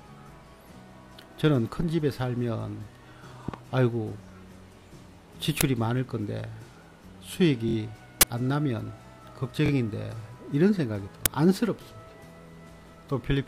저는 큰 집에 살면 아이고 지출이 많을 건데 수익이 안 나면 걱정인데 이런 생각이 들어 안쓰럽습니다. 또 필리핀에